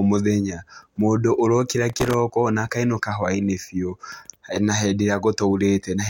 mũthenya. Mũndũ ũrokĩra kĩroko na akainũka hwainĩ biũ, na hĩndĩ ĩrĩa gũtaurĩte na